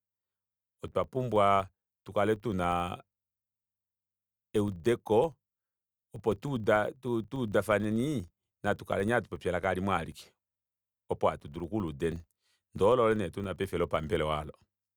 otwapumbwa tukale tuna eudeko opo tuudafaneni natukale hatu popi elaka limwe aalike opo hatu dulu okuluudeni ndololo nee tuna paife lopambelewa aalo